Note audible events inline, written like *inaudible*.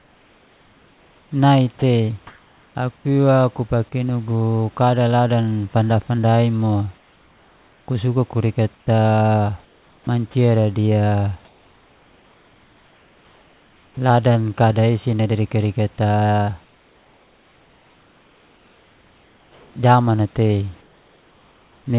Nai tei, aku iwa ku pake nugu kada ladan fanda-fanda imo. Ku suka kurikat mancia da di *hesitation* ladan kada si darikat-rikat zaman a tei. Me